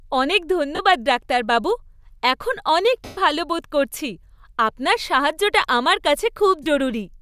অনেক ধন্যবাদ ডাক্তারবাবু। এখন অনেকটা ভালো বোধ করছি। আপনার সাহায্যটা আমার কাছে খুব জরুরি।